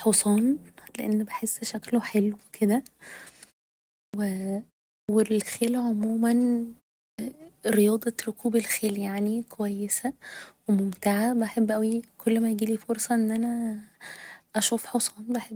الحصان لان بحس شكله حلو كده و الخيل عموما رياضة ركوب الخيل يعني كويسة و ممتعة بحب اوي كل ما يجيلي فرصة ان أنا أشوف حصان بحب